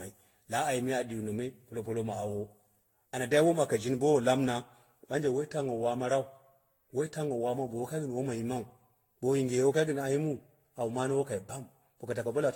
lawi ayina a ɗiono mi polopolok ma awo, ana dai wom aka jihobowo lamina, ɓoi nje woi tangngho wamarau, woi tangngho wamau bo wokai gɨn woma yimau, bo wu yingewe wokai gɨn ayinnmu wun mane wu kai bam, bo ka tako bolau